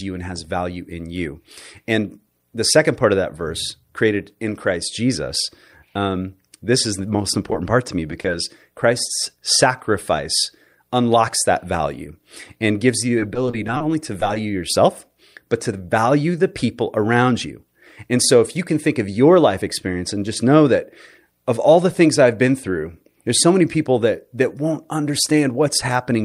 you and has value in you. And the second part of that verse, created in Christ Jesus, um, this is the most important part to me because Christ's sacrifice unlocks that value and gives you the ability not only to value yourself, but to value the people around you. And so, if you can think of your life experience and just know that of all the things I've been through, there's so many people that that won't understand what's happening